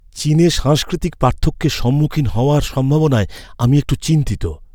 চীনে সাংস্কৃতিক পার্থক্যের সম্মুখীন হওয়ার সম্ভাবনায় আমি একটু চিন্তিত।